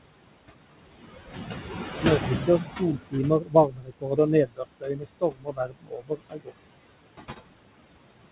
Snødybder, soltimer, varmerekorder, nedbørsdøgn og stormer verden over er godt stoff.